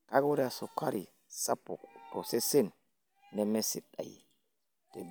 Kake ore esukari sapuk tosesen nemesidai